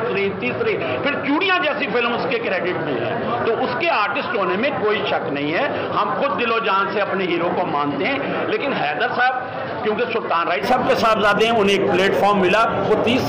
दूसरी तीसरी फिर चूड़ियाँ जैसी फिल्म उसके क्रेडिट में है तो उसके आर्टिस्ट होने में में कोई शक नहीं है हम खुद दिलो जान से अपने हीरो को मानते हैं लेकिन हैदर साहब क्योंकि सुल्तान राय साहब के साहबजादे हैं उन्हें एक प्लेटफॉर्म मिला वो तीस